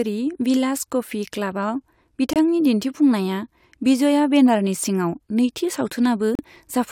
विलास coffee क्लाबआव बिथांनि दिन्थिफुंनाया बिजया बेनारनि सिङाव नैथि सावथुनआबो